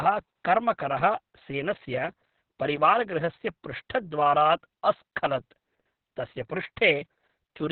कर्मकरः सेनस्य परिवारगृहस्य पृष्ठद्वारात् अस्खलत्, तस्य पृष्ठे